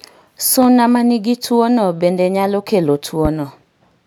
Suna ma nigi tuwono no bende nyalo kelo tuwono